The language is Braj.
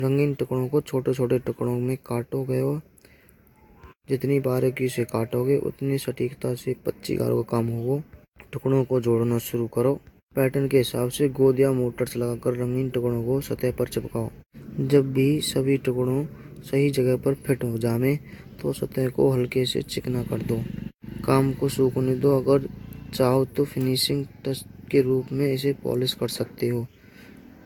कट हो गए हो जितनी बार किसी काटोगे उतने सटीकता से बच्चे को कम होगा। टुकड़ों को जोड़ना शुरू करो पैटर्न के हिसाब से गोलियां मोटर्स लगाकर रंग का जब भी सभी टुकड़ों सही जगह पर फिट हो जवे। तो हो सकता है को हल्के से चिकना कर दूँ कम को सुकून नहीं दो अगर चाहो तो फिनिशिंग की के रूप, में इसे पॉलिश कर सकते। हो